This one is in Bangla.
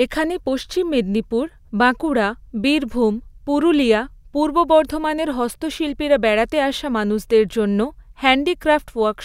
এখানে পশ্চিম মেদিনীপুর, বাঁকুড়া, বীরভূ্ম, পুরুলিয়া, পূর্ব বর্ধমানের হস্তশিল্পীরা বেড়াতে আসা মানুষদের জন্য হ্যান্ডিক্র্যাফট ওয়ার্কশপ